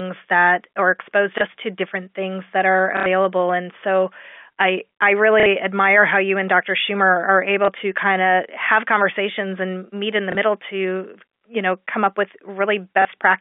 that or exposed us to different things that are available and so I, I really admire how you and Dr. Schumer are able to kind of have conversations and meet in the middle to you know come up with really best